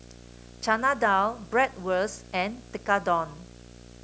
Chana Dal Bratwurst and Tekkadon